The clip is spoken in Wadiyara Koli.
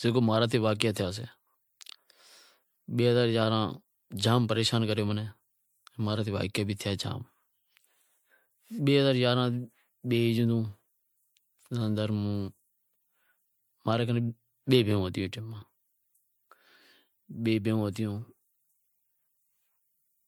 مہں کن تمام گھنڑو پریشان کریو،